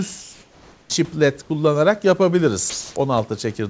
100 chiplet kullanarak yapabiliriz. 16 çekirdekli